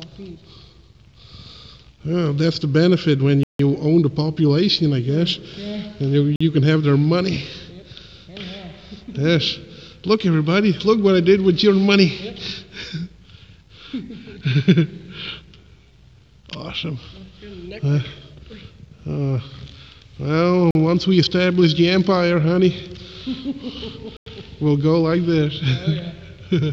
feat. Well, that's the benefit when you own the population, I guess. Yeah. And you, you can have their money. Yep. yes. Look, everybody, look what I did with your money. Yep. Awesome. Uh, uh, well, once we establish the empire, honey, we'll go like this. Oh, yeah.